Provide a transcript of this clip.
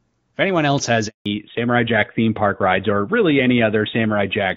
if anyone else has any Samurai Jack theme park rides or really any other Samurai Jack,